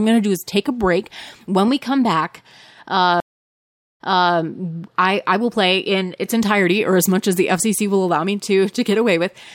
I'm going to do is take a break. When we come back, um, I I will play in its entirety or as much as the FCC will allow me to to get away with.